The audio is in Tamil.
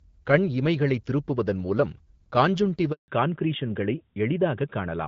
கண் இமைகளைத் திருப்புவதன் மூலம் கான்ஜுன்டிவல் கான்க்ரீஷன்களை எளிதாகக் காணலாம்.